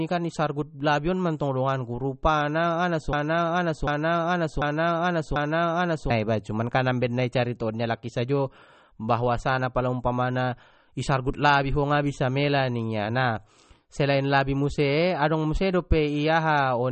i sargut labi on mantong donganku rupana ngana soni nai ba cumankan amben na caritoon ni alak i sajo bahwasana pala umpamana i sargut labi ho ngabisa mela ningia na selain labi muse adong muse dopei i aha